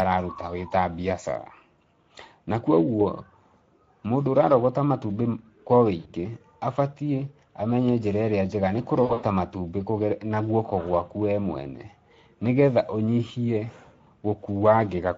araruta wĩ ta biacara. Na kogwo mũndũ ũrarogota matumbĩ kwa wũingĩ abatiĩ amenye njĩra ĩrĩa njega, nĩ kũrogota matumbĩ na guoko gwaku we mwene, nĩgetha ũnyihie gũkuangĩka